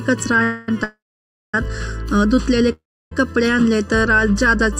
कचरा आणतात धुतलेले कपडे आणले तर आज जादाचे